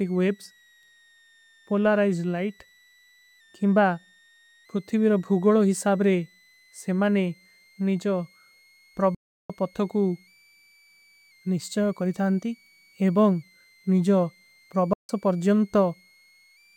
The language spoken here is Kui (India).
Waves polarise light କିମବା ପ୍ରୁଥ୍ଵୀର। ଭୂଗଲୋ ହିସାବରେ ସେ ମାନେ ନିଜର ପ୍ରଭାସ ପଥ କୁ ନିଶ୍ଚାଯ। କରୀ ଥାନତୀ ଏବଂଗ ନିଜର ପ୍ରଭାସ ପର ଜଂତ